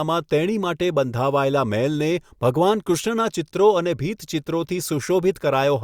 તેણી માટે બંધાવાયેલા મહેલને ભગવાન કૃષ્ણના ચિત્રો અને ભીંતચિત્રોથી સુશોભિત કરાયો